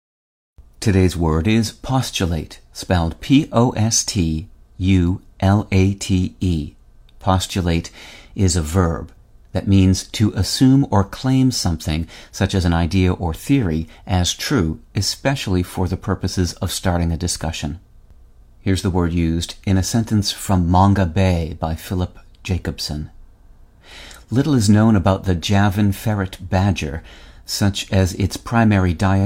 Today's word is postulate, spelled P O S T U L A T E. Postulate is a verb that means to assume or claim something, such as an idea or theory, as true, especially for the purposes of starting a discussion. Here's the word used in a sentence from Mongabay by Philip Jacobson little is known about the Javan ferret badger, such as its primary diet